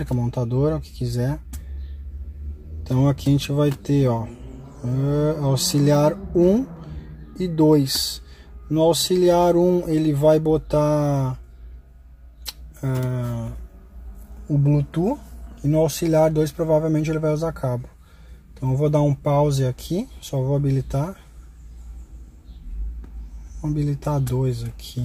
montadora, o que quiser. Então aqui a gente vai ter, ó, ah, auxiliar 1 e 2. No auxiliar 1 ele vai botar uh, o Bluetooth e no auxiliar 2 provavelmente ele vai usar cabo. Então eu vou dar um pause aqui, só vou habilitar Vou habilitar dois aqui.